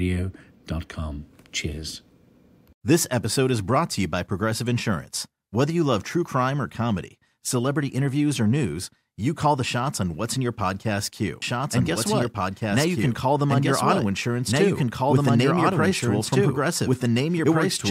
kcbsradio.com. Cheers. This episode is brought to you by Progressive Insurance. Whether you love true crime or comedy, celebrity interviews or news, you call the shots on what's in your podcast queue. And guess what? Now you can call them on your auto insurance too with the Name Your Price tool from Progressive. It works